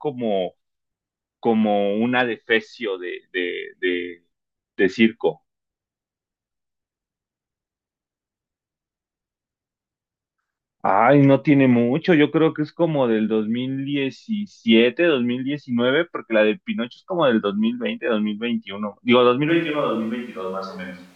como, como una defecio de, de, de, de circo. Ay, no tiene mucho, yo creo que es como del dos dos mil diecisiete, dos mil diecinueve, porque la del Pinocho es como del dos dos mil veinte, dos mil veintiuno, digo dos dos mil veintiuno, dos mil veintidós más o menos.